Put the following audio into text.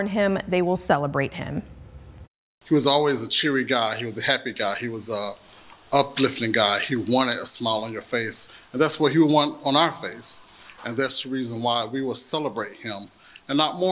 him, they will celebrate him. He was always a cheery guy. He was a happy guy. He was a uplifting guy. He wanted a smile on your face, and that's what he would want on our face. And that's the reason why we will celebrate him and not mourn